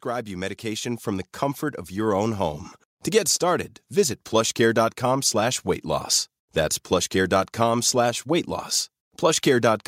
prescribe you medication from the comfort of your own home. To get started, visit plushcare.com slash weight loss. That's plushcare.com slash weight loss. Plushcare.com